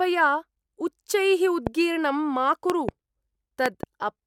कृपया उच्चैः उद्गिरणं मा कुरु, तत्